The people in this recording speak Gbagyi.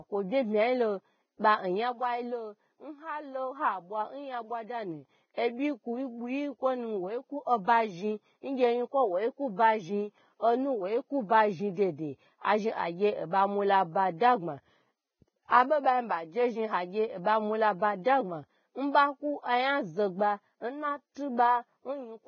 kwo bma bma yilo kwo yan bwa yilo nhal habwa n yabwa da mu obyi bu gyi wo ku oba zhi, onu wo ku ba zhi yinkwo bugyi wo ku ba zhi a azhi a gye oba mulaba dagbma abo ba zhi aje gye agyer oba mula bagbagbona mbaku ayan zo gba nnatuba nyinkwo